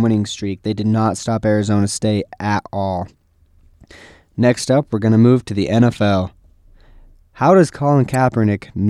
winning streak. They did not stop Arizona State at all. Next up, we're going to move to the NFL. How does Colin Kaepernick